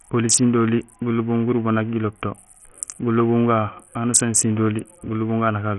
Oli sindoli gulobum gurubo nak jiloob to; gulobum ga, anusaan sundoli, gulobum ga nak